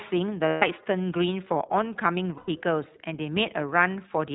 crossing the lights turned green for oncoming vehicles and they made a run for the